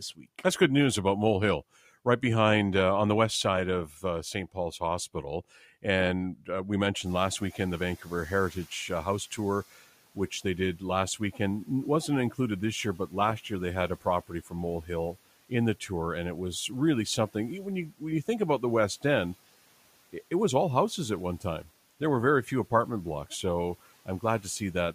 this week. That's good news about Mole Hill, right behind uh, on the west side of uh, St. Paul's Hospital. And uh, we mentioned last weekend the Vancouver Heritage uh, House Tour. Which they did last weekend wasn't included this year, but last year they had a property from Mole Hill in the tour, and it was really something. When you when you think about the West End, it was all houses at one time there were very few apartment blocks. So I'm glad to see that